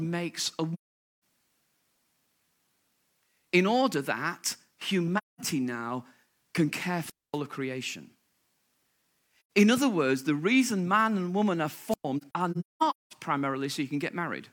makes a in order that humanity now can care of creation. In other words, the reason man and woman are formed are not primarily so you can get married.